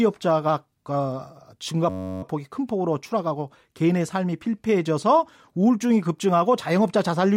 취업자가 어, 증가폭이 큰 폭으로 추락하고 개인의 삶이 필패해져서 우울증이 급증하고 자영업자 자살률이